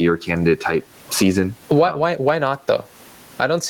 year candidate type season. Why um, why why not though? I don't